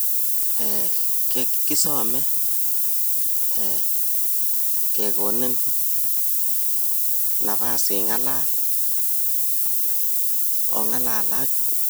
kisome kekonin nafas ingalal ak ingalal ak